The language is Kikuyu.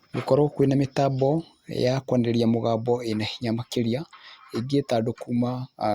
Gũkorwo kwĩna mĩtambo ya kwanĩrĩria mũgambo ĩna hinya makĩria ĩgĩta andũ kũma